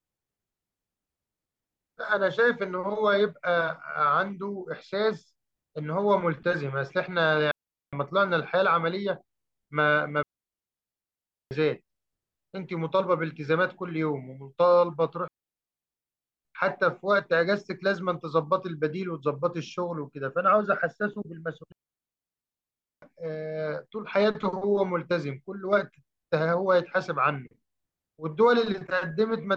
أنا شايف إن هو يبقى عنده إحساس إن هو ملتزم، أصل إحنا يعني لما طلعنا الحياة العملية ما ما إجازات، أنت مطالبة بالتزامات كل يوم ومطالبة تروحي حتى في وقت إجازتك لازم أن تظبطي البديل وتظبطي الشغل وكده، فأنا عاوز أحسسه بالمسؤولية آه، طول حياته هو ملتزم، كل وقت هو يتحاسب عنه. والدول اللي تقدمت ما